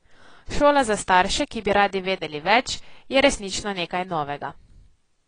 Šola za starše, ki bi radi vedeli več, je resnično nekaj novega.